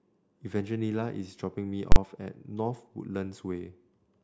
Evangelina is dropping me off at North Woodlands Way